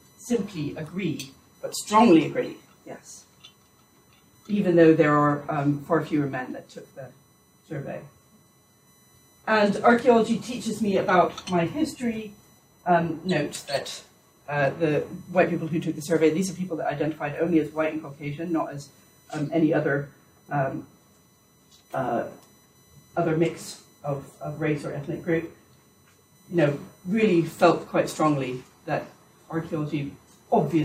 simply agree but strongly agree, yes. Even though there are um, far fewer men that took the survey. And archaeology teaches me about my history. Um, note that uh, the white people who took the survey, these are people that identified only as white and Caucasian, not as um, any other um, uh, other mix of, of race or ethnic group. You know, really felt quite strongly that archaeology obviously